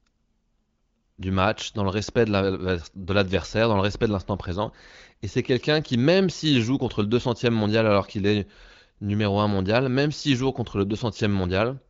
du match, dans le respect de l'adversaire, dans le respect de l'instant présent. Et c'est quelqu'un qui, même s'il joue contre le 200e mondial alors qu'il est numéro 1 mondial, même s'il joue contre le 200e mondial,